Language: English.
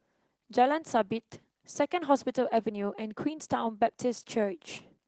Jalan Sabit Second Hospital Avenue and Queenstown Baptist Church